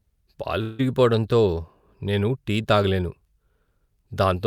పాలు విరిగిపోవడంతో నేను టీ తాగలేను, దాంతో